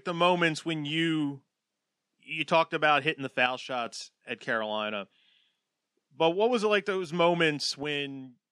the moments when you you talked about hitting the foul shots at Carolina? But what was it like those moments when